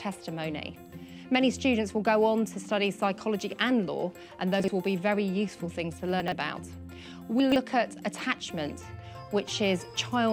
testimony? Many students will go on to study psychology and law, and those will be very useful things to learn about. We look at attachment, which is child